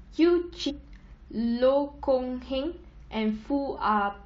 You Jin Loh Kok Heng and Foo Ah